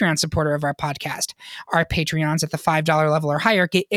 supporter of our podcast. Our Patreons at the $5 level or higher get